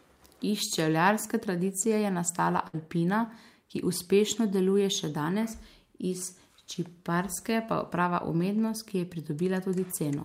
Iz čevljarske tradicije je nastala Alpina, ki uspešno deluje še danes, iz čipkarske pa prava umetnost, ki je pridobila tudi ceno.